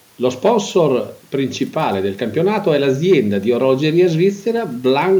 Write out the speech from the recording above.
Lo sponsor principale del campionato è l'azienda di orologeria svizzera